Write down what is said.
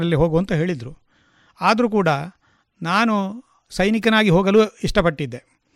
ಹೋಗು ಅಂತ ಹೇಳಿದರು ಆದರೂ ಕೂಡ ನಾನು ಸೈನಿಕನಾಗಿ ಹೋಗಲು ಇಷ್ಟಪಟ್ಟಿದ್ದೆ